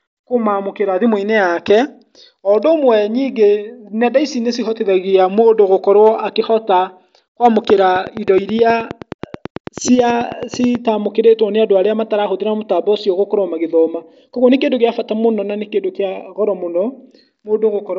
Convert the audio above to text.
kũmamũkĩra thimũ-inĩ yake, o ũndũ ũmwe nenda ici nĩ cihotithagia mũndũ gũkorwo akĩhota kwamũkĩra indo iria cia , citamũkĩrĩtwo nĩ andũ arĩa matara hũthĩra mũtambo ũcio gũkorwo magĩthoma, kũgwo nĩ kĩndũ gĩa bata mũno na nĩ kĩndũ kĩa goro mũno mũndũ gũkorwo